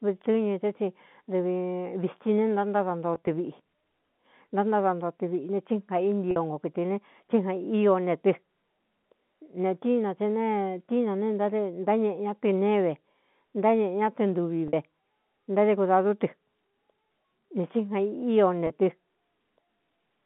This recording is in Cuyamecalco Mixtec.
ɨ tɨ́ñɨ té tsi vvitsi ne ntántádantoo tɨ viꞌi ntántádantoo tɨ viꞌi ne tsí ja í ntio nko kɨtɨ ne tsí ja ío ne tɨ netíina tse netína ne ntáde ntáñeꞌe ñá tɨ néve ntáñeꞌe ñá tɨ ntuvi ve ntádé kudādú tɨ ne tsí ja ío ne tɨ.